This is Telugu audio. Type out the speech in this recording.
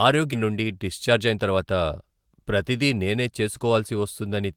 ఆరోగ్య నుండి డిశ్చార్జ్ అయిన తర్వాత ప్రతిదీ నేనే చేసుకోవాల్సి వస్తుందని